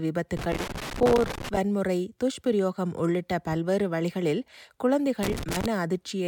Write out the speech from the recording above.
விபத்துகள் போர் வன்முறை துஷ்பிரயோகம் உள்ளிட்ட பல்வேறு வழிகளில் குழந்தைகள் மன அதிர்ச்சியை